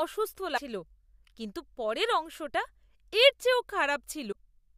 অসুস্থ লাগছিল, কিন্তু পরের অংশটা এর চেয়েও খারাপ ছিল!